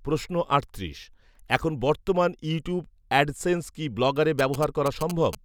প্রশ্ন আটত্রিশ, এখন বর্তমান ইউটিউব অ্যাডসেন্স কি ব্লগার এ ব্যবহার করা সম্ভব